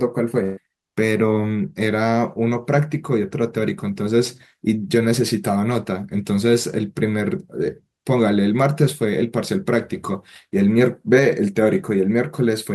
cuál fue, pero mm, era uno práctico y otro teórico, entonces, y yo necesitaba nota, entonces el primer, eh, póngale, el martes fue el parcial práctico y el miércoles, el teórico y el miércoles